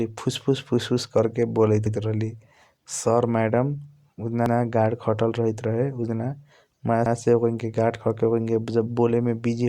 । फूस फूस कर कर के बोलाइट राहली सर मैडम उजान गार्ड खटल रहाइट रहे उजना मज़ा से । ओकैनके गार्ड खटल ओकैसनक जब बोले मे बजी